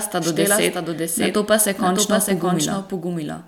Štela sta do deset, nato pa se končno opogumila.